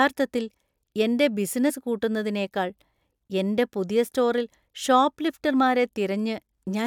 യഥാർത്ഥത്തിൽ എന്‍റെ ബിസിനസ്സ് കൂട്ടുന്നതിനേക്കാൾ എന്‍റെ പുതിയ സ്റ്റോറിൽ ഷോപ്പ് ലിഫ്റ്റർമാരെ തിരഞ്ഞ് ഞാൻ